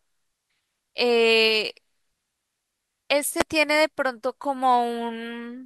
eh, este tiene de pronto como un,